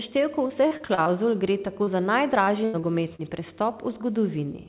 seštevku vseh klavzul gre tako za najdražji nogometni prestop v zgodovini.